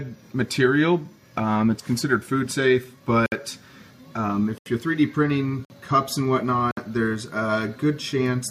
material, um, it's considered food safe, but um, if you're 3D printing cups and whatnot, there's a good chance